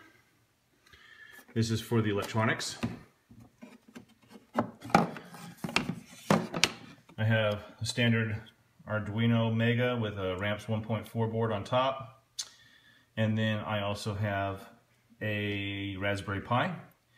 This is for the electronics. I have a standard Arduino Mega with a Ramps 1.4 board on top. And then I also have a Raspberry Pi,